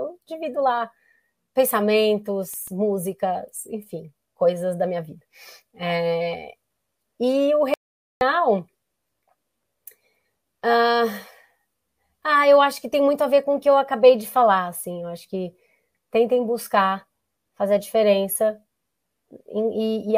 eu divido lá pensamentos, músicas, enfim, coisas da minha vida. É, e o recado final. Uh, ah, eu acho que tem muito a ver com o que eu acabei de falar, assim. Eu acho que tentem buscar fazer a diferença e, e